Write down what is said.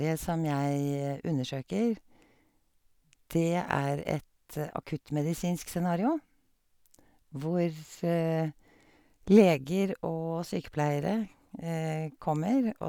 som jeg undersøker, det er et akuttmedisinsk scenario hvor leger og sykepleiere kommer,